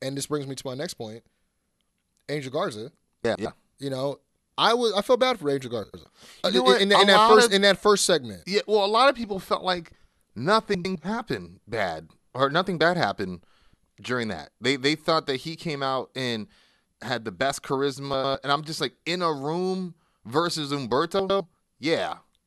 And this brings me to my next point: Angel Garza. Yeah, you know, I was I felt bad for Angel Garza. You uh, know what? In, in, in that first of, in that first segment. Yeah, well, a lot of people felt like nothing happened bad or nothing bad happened during that. They they thought that he came out and had the best charisma, and I'm just like in a room versus Humberto, yeah.